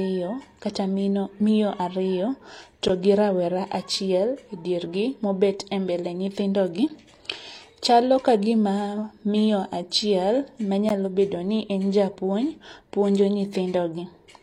ariyo kata miyo ariyo to gi rawera achiel e diergi mobet e mbele nyithindogi. Chalo ka gima miyo achiel ma nyalo bedo ni en japuonj puonjo nyithindogi.